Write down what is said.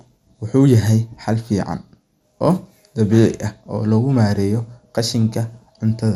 wuxuu yahay xaad fican oo dabici ah oo logu mareyo qashinka cuntadha